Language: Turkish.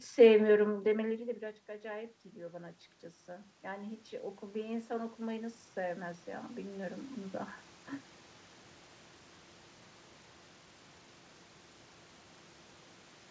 sevmiyorum demeleri de birazcık acayip geliyor bana açıkçası. Yani hiç oku, bir insan okumayı nasıl sevmez ya bilmiyorum bunu da.